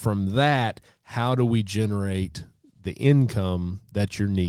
from that, how do we generate the income that you're